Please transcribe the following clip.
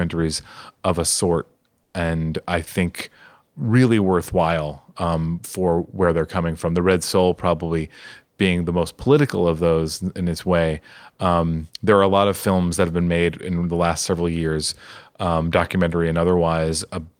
documentaries of a sort. And I think really worthwhile um, for where they're coming from. The Red Soul probably being the most political of those in its way. Um, there are a lot of films that have been made in the last several years, um, documentary and otherwise, about